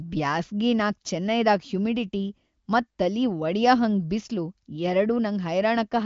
ಬ್ಯಾಸ್ಗಿನ್ಯಾಗ್ ಚೆನ್ನೈದಾಗ್‌‌ ಹ್ಯುಮಿಡಿಟಿ ಮತ್ತ ತಲಿ ವಡಿಯಹಂಗ್ ಬಿಸ್ಲು ಎರ್ಡೂ ನಂಗ್ ಹೈರಾಣಕ್ಕ